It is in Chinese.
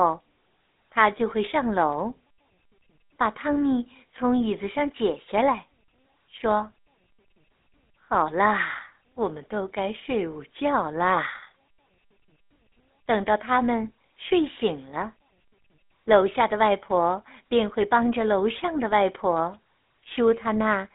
后，她就会上楼，把汤米从椅子上解下来，说：“好啦，我们都该睡午觉啦。”等到他们睡醒了，楼下的外婆便会帮着楼上的外婆梳她那。